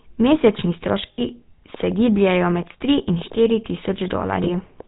Mesečni stroški se gibljejo med tri in štiri tisoč dolarji.